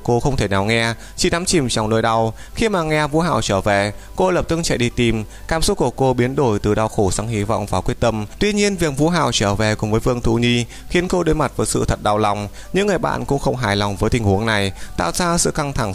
cô không thể nào nghe, chỉ đắm chìm trong nỗi đau. Khi mà nghe Vũ Hạo trở về, cô lập tức chạy đi tìm, cảm xúc của cô biến đổi từ đau khổ sang hy vọng và quyết tâm. Tuy nhiên, việc Vũ Hạo trở về cùng với Vương Thu Nhi khiến cô đối mặt với sự thật đau lòng những người bạn cũng không hài lòng với tình huống này, tạo ra sự căng thẳng